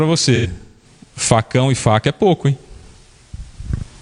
você. Facão e faca é pouco, hein?